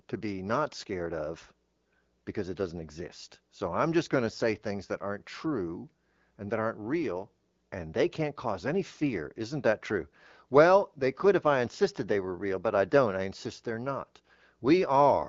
to be not scared of because it doesn't exist. So I'm just going to say things that aren't true and that aren't real, and they can't cause any fear. Isn't that true? Well, they could if I insisted they were real, but I don't. I insist they're not. We are